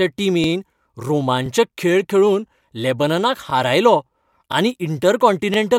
टीमीन रोमांचक खेळ खेळून लेबननाक हारयलो आनी इंटरकॉन्टिनेंटल